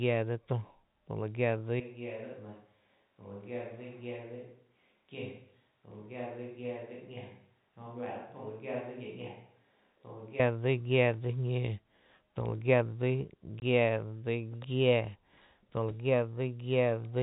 giⱥⱥ dsi tü, tü lu gia dsi giⱥⱥ dsi ‘ni, tü lu gia dsi giⱥⱥ dsi kió, tü lu gia dsi giⱥⱥ dsi ‘ñá, tü lu gia dsi giⱥⱥ dsi jñǿǿ, tü lu gia dsi giⱥⱥ dsi giáá, tü lu gia dsi giⱥⱥ dsi